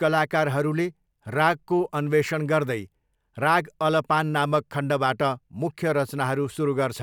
कलाकारहरूले रागको अन्वेषण गर्दै राग अलपान नामक खण्डबाट मुख्य रचनाहरू सुरु गर्छन्।